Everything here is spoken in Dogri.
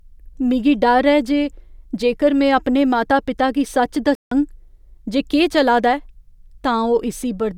मिगी डर ऐ जे जेकर में अपने माता पिता गी सच दस्सङ जे केह् चला दा ऐ, तां ओह् इस्सी